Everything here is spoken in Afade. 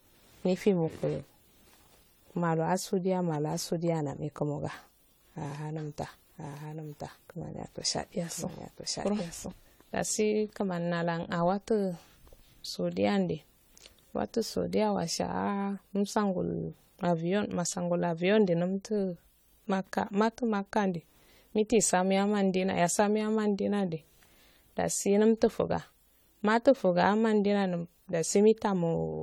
Mifumu kume mar ah saudiya mar ah saudiga nandow mikamo ga ah ahumdda kmani ado shadiyassuh hurro dasi kmani haldauwa laptu saudiya nde wau saudiya wasiyah umssah gol abiyon nusangol abiyyon umdundu makkah madtul makkah indel mitu sakiyo madina ettu sammiyo madina eh daso emtuoga matufugah mandua nlum dasi mittamo